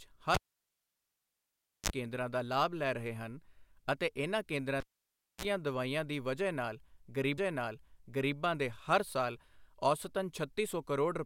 ਹਰ ਕੇਂਦਰਾਂ ਦਾ ਲਾਭ ਲੈ ਰਹੇ ਹਨ ਅਤੇ ਇਨ੍ਹਾਂ ਕੇਂਦਰਾਂ ਸਸਤੀਆਂ ਦਵਾਈਆਂ ਦੀ ਵਜ੍ਹਾ ਨਾਲ ਗ਼ਰੀਬਾਂ ਦੇ ਹਰ ਸਾਲ ਔਸਤਨ ਛੱਤੀ ਸੌ ਕਰੋੜ